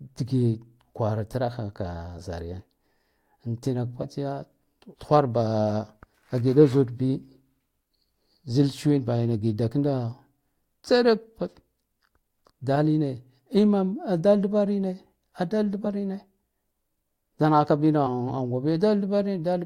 dige kwara traha ka zara yan an tinak fatsiya kwarba an giɗaz ud bi zir shuwen baha kiɗada kando tserako daline in ma adal dvarine adal dverine da nghaka bina angwabi adal dvarine dan